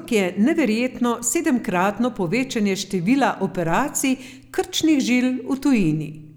je neverjetno sedemkratno povečanje števila operacij krčnih žil v tujini.